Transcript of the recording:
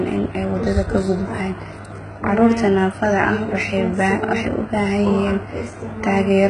in ay waddada ka gudbaan. Carruurta naafada ah waxay u baahan yihiin taageero